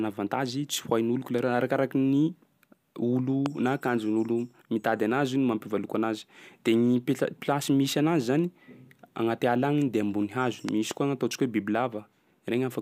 avantage tsy ho hain'olo couleur, arakaraky ny olo na akanjon'olo mitady anazy no mampiova loko anazy. De gny peta- plasy misy anazy zany agnaty ala agny i de ambony hazo. Misy koa gny ataontsika hoe bibilava, regny afaky